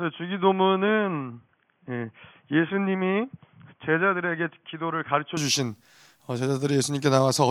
주기도문은 예, 예수님이 제자들에게 기도를 가르쳐 주신 어, 제자들이 예수님께 나와서